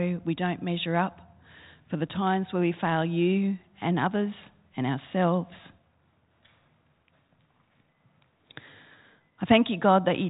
we don't measure up, for the times where we fail you and others and ourselves. thank you, God, that you